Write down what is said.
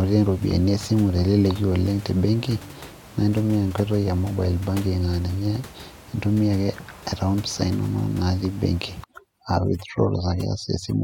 anotie iropiyiani esimu teleleki oleng tembenki naa intumia enkoitoi e mobile banking aa ninye intumia ake aitayu mpisai inonok natii benki aa withdrawals ake iyas tesimu